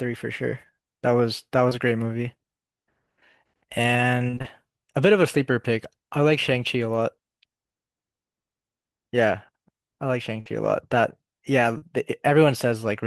3 for sure. That was that was a great movie. And a bit of a sleeper pick. I like Shang-Chi a lot. Yeah, I like Shang-Chi a lot. That yeah, th everyone says like